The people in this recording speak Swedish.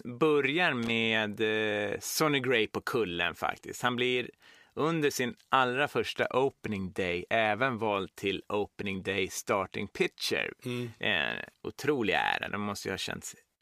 börjar med eh, Sonny Gray på kullen faktiskt. Han blir under sin allra första opening day även vald till opening day starting pitcher. Mm. Eh, otrolig ära, det måste ju ha känts